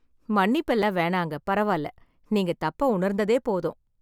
மன்னிப்பு எல்லாம் வேணாங்க பரவாயில்லை. நீங்க தப்ப உணர்ந்ததே போதும்